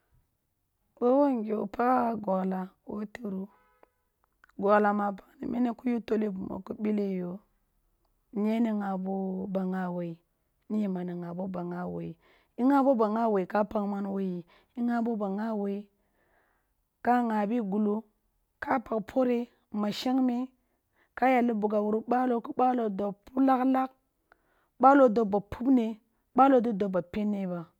Ko wo gyo paghagha gogha wo tiro, gogla ma pakhni mini ki yu tole bumo ki bite yo ghe ni ghabo ba gha wai ni yamba gha bo ba gha wai, ni yamba wai ka pakh man woyi igha bo ba gha wai ka ghabi gullo ka pakh pore mashagme, ka yalli bughe wuri balo, ba lo ki balo dob pul lakh lakh balo dob ba pubne, balo di dob ba pinne ba,